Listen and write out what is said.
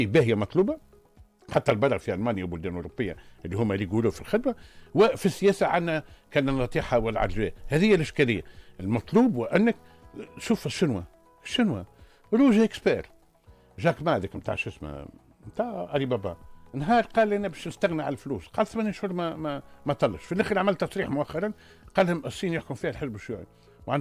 باهيه مطلوبه حتى البلد في المانيا والبلدان الاوروبيه اللي هما اللي يقولوا في الخدمه وفي السياسه عندنا كان النطيحه والعرجاء هذه هي الاشكاليه المطلوب وانك شوف شنو الشنوه روج اكسبير جاك ما هذاك نتاع شو اسمه نتاع علي بابا نهار قال لي انا باش نستغنى على الفلوس قال ثمانية شهور ما ما, ما طلش في الاخر عمل تصريح مؤخرا قال لهم الصين يحكم فيها الحزب الشيوعي وعندها